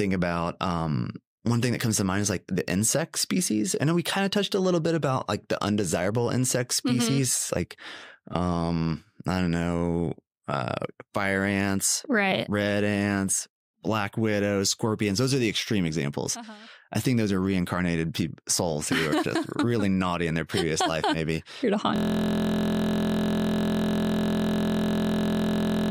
think about um, one thing that comes to mind is like the insect species. And we kind of touched a little bit about like the undesirable insect mm-hmm. species, mm-hmm. like um, I don't know, uh, fire ants, right? Red ants, black widows, scorpions. Those are the extreme examples. Uh-huh. I think those are reincarnated pe- souls who are just really naughty in their previous life. Maybe here to haunt like